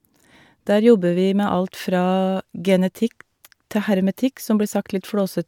Der jobber vi med alt fra genetikk til hermetikk, som blir sagt litt flåsete.